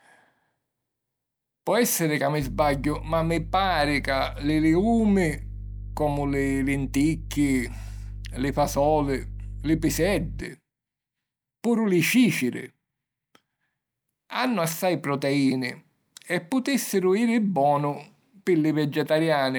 Po èssiri ca mi sbagghiu, ma mi pari ca li ligumi, comu li linticchi, li fasoli, li piseddi, puru li cìciri, hannu assai proteìni e putìssiru jiri bonu pi li vegetariani.